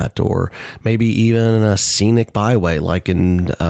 or maybe even a scenic byway like in